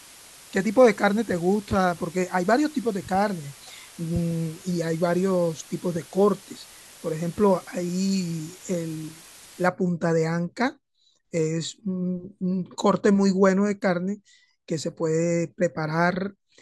¿Qué tipo de carne te gusta? Porque hay varios tipos de carne mm, y hay varios tipos de cortes. Por ejemplo, ahí el- la punta de anca es un, un corte muy bueno de carne que se puede preparar